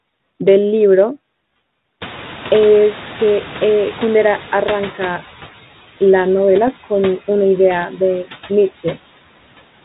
del libro, es que eh, Kundera arranca la novela con una idea de Nietzsche